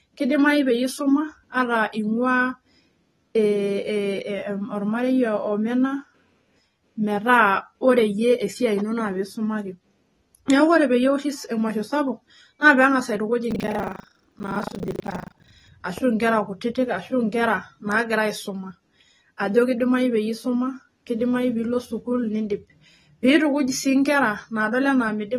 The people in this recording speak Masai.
keidimayu peyie isuma ata inguaa ee ee ormarei omena, metaa ore yie esiai ino naa piisuma ake, neeku kore peeoshi emasho sapuk naa peen'gas aitukij inkera nasuujita arashu inkera kutitik ashu inkera nagira aisuma ajo keidimayu peyie isuma, keidimayu piidip, piitumuj sii inkera naadol enaa